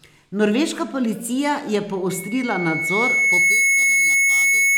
Norveška policija je poostrila nadzor po petkovem napadu v